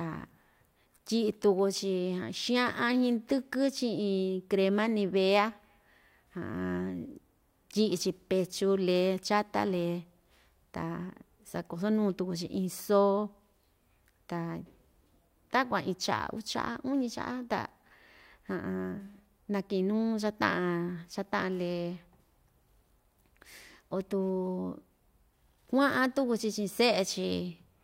ta tyi'i tuku‑chi xa'an hndɨkɨ chi'in crema nivea tyi'i‑chi pechu lee chata lee ta sakoso‑nuu tuku‑chi iin soo ta takuan iin cha'a uu cha'a uñi cha'a ta naki'in nuu cha‑ta'an cha‑ta'an lee o tu kua'an tuku‑chi chi'in se'e‑chi